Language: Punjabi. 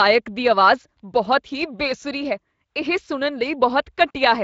ਗਾਇਕ ਦੀ ਆਵਾਜ਼ ਬਹੁਤ ਹੀ ਬੇ ਸੁਰੀ ਹੈ ਇਹ ਸੁਣਨ ਲਈ ਬਹੁਤ ਘਟੀਆ ਹੈ